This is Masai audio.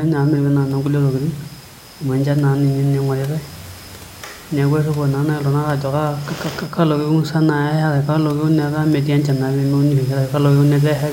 enye amu mee enoonkulie tokitin amu enchan naa ninye ing'oritai neeku erripo naa naai iltung'anak aajo kaa , kalo kekun etaa metii enchan pee mikiunisho ake , kalo kekun etaa esha